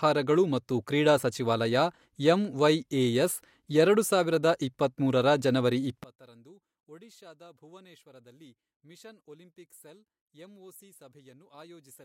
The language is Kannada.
ವ್ಯವಹಾರಗಳು ಮತ್ತು ಕ್ರೀಡಾ ಸಚಿವಾಲಯ ಎಂವೈಎಎಸ್, ಎರಡು ಸಾವಿರದ ಇಪ್ಪತ್ಮೂರರ ಜನವರಿ ಇಪ್ಪತ್ತರಂದು, ಒಡಿಶಾದ ಭುವನೇಶ್ವರದಲ್ಲಿ ಮಿಷನ್ ಒಲಿಂಪಿಕ್ ಸೆಲ್, ಎಂಒಸಿ ಸಭೆಯನ್ನು ಆಯೋಜಿಸಲಿದೆ.